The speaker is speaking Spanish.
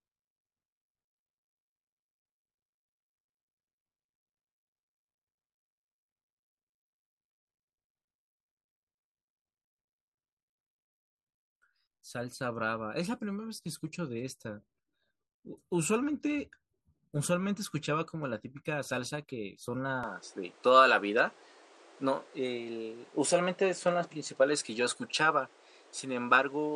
salsa brava. Es la primera vez que escucho de esta. U- Usualmente, usualmente escuchaba como la típica salsa que son las de toda la vida. No, el- usualmente son las principales que yo escuchaba. Sin embargo,